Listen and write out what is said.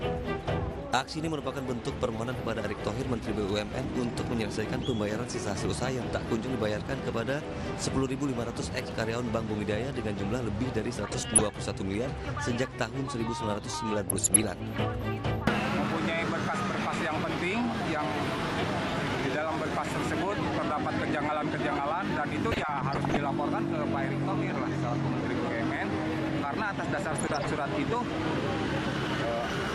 Aksi ini merupakan bentuk permohonan kepada Erick Thohir, Menteri BUMN, untuk menyelesaikan pembayaran sisa hasil usaha yang tak kunjung dibayarkan kepada 10.500 ex karyawan Bank Bumi Daya dengan jumlah lebih dari 121 miliar sejak tahun 1999. Mempunyai berkas-berkas yang penting yang di dalam berkas tersebut terdapat kejanggalan-kejanggalan dan itu ya harus dilaporkan ke Pak Erick Thohir lah selaku Menteri BUMN karena atas dasar surat-surat itu